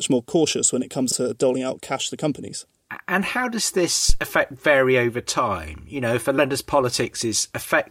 more cautious when it comes to doling out cash to companies. And how does this effect vary over time? You know, if a lender's politics is affecting